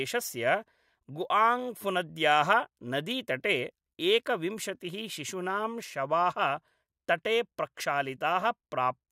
गुआङ्गफुनद्याः नदीतटे एकविंशतिः शिशुनां शवाः तटे प्रक्षालिताः प्राप्ताः